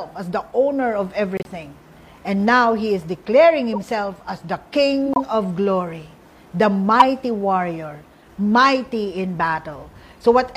as the owner of everything. And now he is declaring himself as the King of glory, the mighty warrior, mighty in battle. So,